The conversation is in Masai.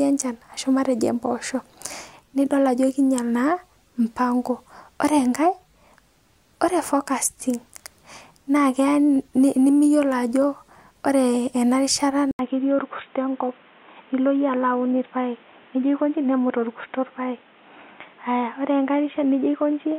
enchan aashu matejo impoosho nidol ajo keinyal naa mpango ore enkai ore forecasting naa keya nimiyiolo ajo ore enarishata naa ketii orkuto enkop nilo iyie alo aun ilpaek nijo aikonji nemut olkurto ilpaek ayaa ore enkaii rishata nijo aiko inji